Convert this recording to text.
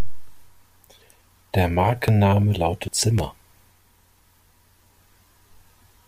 Der Markenname lautet "Zimmer".